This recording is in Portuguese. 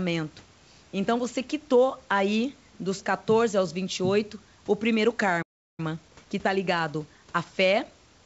Então você quitou aí, dos 14 aos 28, o primeiro karma, que está ligado à fé,